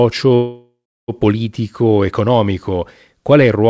socio-politico, economico. Qual è il ruolo